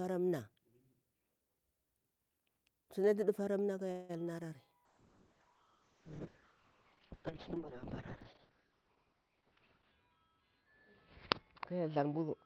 ana sunatu ɗufari a na ka hyel sintalari an sutu mbura barari ka hyel that mburu ka